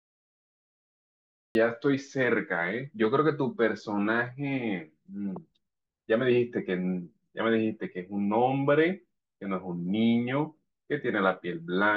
ya estoy cerca, ¿eh? Yo creo que tu personaje... mm, Ya me dijiste que, ya me dijiste que es un hombre, que no es un niño, que tiene la piel